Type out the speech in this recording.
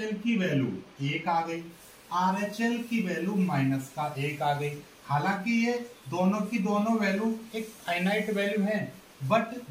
L की value एक आ गई आर एच एल की वैल्यू माइनस का एक आ गई हालांकि ये दोनों की दोनों वैल्यू एक फाइनाइट वैल्यू है बट